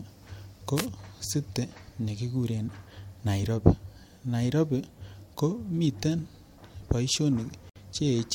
ko city nekikuren Nairobi, Nairobi komiten boisionik Che